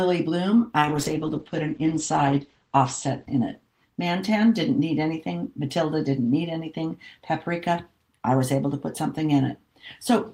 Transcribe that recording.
Lily Bloom, I was able to put an inside offset in it. Mantan didn't need anything. Matilda didn't need anything. Paprika, I was able to put something in it. So